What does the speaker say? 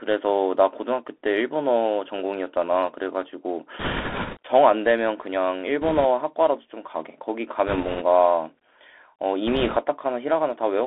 그래서 나 고등학교 때 일본어 전공이었잖아. 그래가지고 정 안 되면 그냥 일본어 학과라도 좀 가게. 거기 가면 뭔가 어, 이미 가타카나 히라가나 다